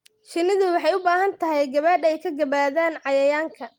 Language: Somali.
Shinnidu waxay u baahan tahay gabaad ay ka gabadaan cayayaanka.